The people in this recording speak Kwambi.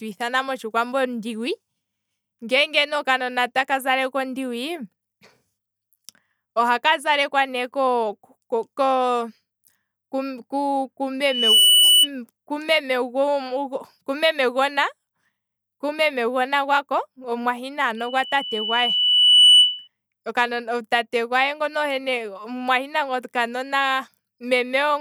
ithana motshikwambi ''ondiwi'' ngeenge ne okanona otaka zalekwa ondiwi, ohaka zalekwa ne koo- koo- kuuu kuuu kumemegona gwako, omu mwayina ano gwa tate gwe, meme